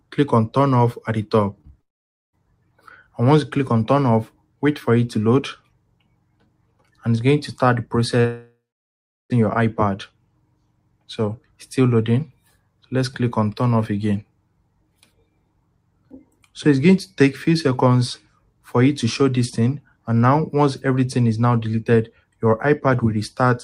click on turn off at the top. And once you click on turn off, wait for it to load and it's going to start the process your iPad. So still loading. So let's click on turn off again. So it's going to take few seconds for it to show this thing. And now once everything is now deleted, your iPad will restart